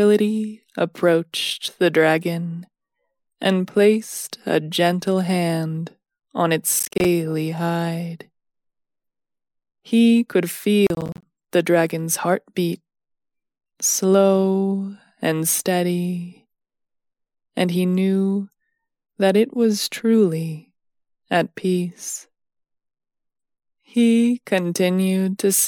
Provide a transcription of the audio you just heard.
Tranquility approached the dragon and placed a gentle hand on its scaly hide. He could feel the dragon's heartbeat, slow and steady and he knew that it was truly at peace. He continued to